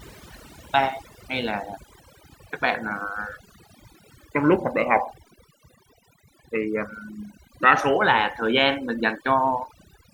ba hay là các bạn à, trong lúc học đại học thì ừm, đa số là thời gian mình dành cho